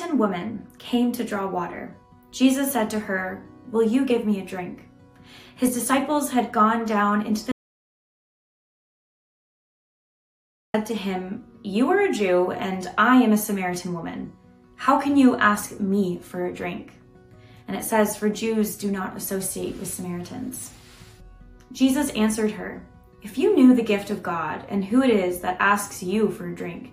woman came to draw water. Jesus said to her, Will you give me a drink? His disciples had gone down into the said to him, You are a Jew, and I am a Samaritan woman. How can you ask me for a drink? And it says, For Jews do not associate with Samaritans. Jesus answered her, If you knew the gift of God and who it is that asks you for a drink,